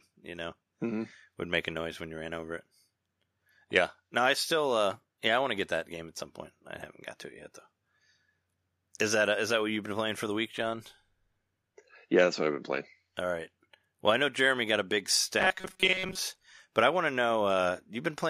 You know, mm-hmm. would make a noise when you ran over it. Yeah. No, I still uh, yeah, I want to get that game at some point. I haven't got to it yet though. Is that uh, is that what you've been playing for the week, John? Yeah, that's what I've been playing. All right. Well, I know Jeremy got a big stack of games, but I want to know. Uh, you've been playing